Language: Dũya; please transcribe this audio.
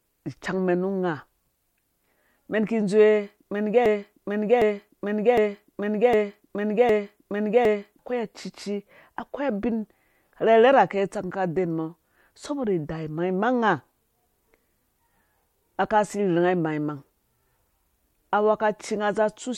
icang mɛn nu nga mɛn ki dzowe mɛn gɛ akwi acuci akwai abin rherher rake utsak mum ka den mɔ subo daida mangmang nga aka si rherhu nga imang mang anghwekaci nga za tsusuwe